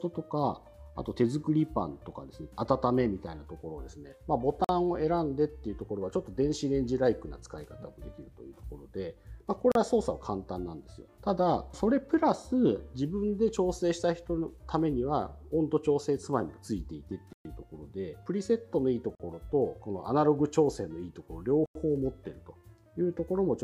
トとかあと手作りパンとかですね、温めみたいなところをですね、まあ、ボタンを選んでっていうところはちょっと電子レンジライクな使い方もできるというところで、まあ、これは操作は簡単なんですよ。ただ、それプラス自分で調整した人のためには温度調整つまみもついていてっていうところで、プリセットのいいところと、このアナログ調整のいいところ両方持ってるというところもち